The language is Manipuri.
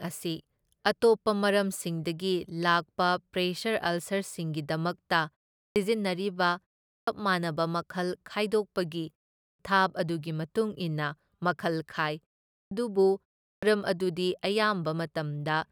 ꯑꯁꯤ ꯑꯇꯣꯞꯄ ꯃꯔꯝꯁꯤꯡꯗꯒꯤ ꯂꯥꯛꯄ ꯄ꯭ꯔꯦꯁꯔ ꯑꯜꯁꯔꯁꯤꯡꯒꯤꯗꯃꯛꯇ ꯁꯤꯖꯤꯟꯅꯔꯤꯕ ꯆꯞ ꯃꯥꯟꯅꯕ ꯃꯈꯜ ꯈꯥꯢꯗꯣꯛꯄꯒꯤ ꯄꯊꯥꯞ ꯑꯗꯨꯒꯤ ꯃꯇꯨꯡ ꯏꯟꯅ ꯃꯈꯜ ꯈꯥꯢ, ꯑꯗꯨꯕꯨ ꯃꯔꯝ ꯑꯗꯨꯗꯤ ꯑꯌꯥꯝꯕ ꯃꯇꯝꯗ